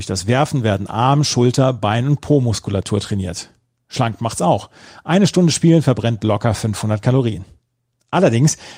das Werfen werden Arm, Schulter, Bein und Po-Muskulatur trainiert. Schlank macht's auch. Eine Stunde Spielen verbrennt locker 500 Kalorien. Allerdings